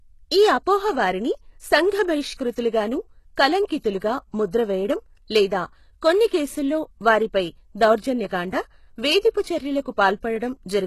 ఈ అపోహ వారిని సంఘబహిష్కృతులుగాను, కళంకితులుగా ముద్ర వేయడం లేదా కొన్ని కేసుల్లో వారిపై దౌర్జన్యకాండ, వేధిపు చర్యలకు పాల్పడడం